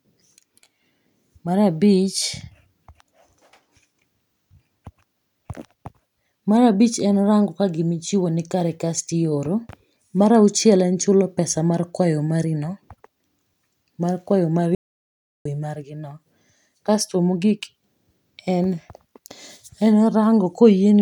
Mar abich en rango ka gimichiwo nikare kastioro mar auchiel en chulo pesa mar kwayo marino, mar kawayo mari mbui margino kasto mogik en rango koyieni